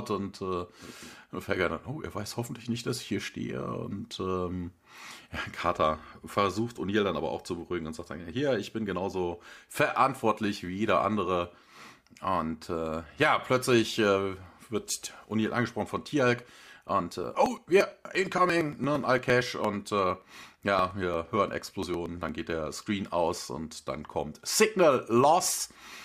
und äh, Felger dann, oh, er weiß hoffentlich nicht, dass ich hier stehe und ähm, ja, Carter versucht O'Neill dann aber auch zu beruhigen und sagt dann, ja, hier, ich bin genauso verantwortlich wie jeder andere und äh, ja, plötzlich äh, wird O'Neill angesprochen von Tialk und äh, oh, wir yeah, incoming, ne, Alcash und äh, ja, wir hören Explosionen, dann geht der Screen aus und dann kommt Signal Loss